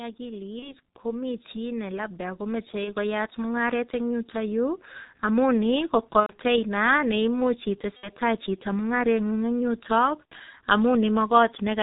akilit komi chi ne labda komechi koyat mung'aret eng yuto yu amu ni ko container neimuch itesetai chito mung'areng'un eng' yuto amun ni komakot